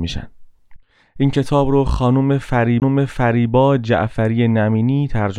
میشن این کتاب رو خانم فریبا جعفری نمینی ترجمه